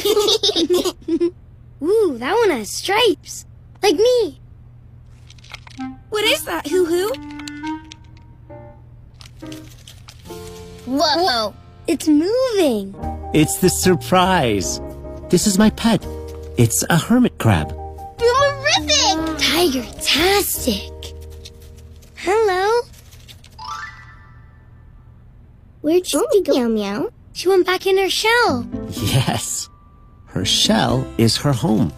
Ooh, that one has stripes. Like me. What is that, Hoo Hoo? Whoa! It's moving. It's the surprise. This is my pet. It's a hermit crab. Boomerific! Tiger-tastic! Hello? Where'd she go, Meow Meow? She went back in her shell. Yes. Her shell is her home.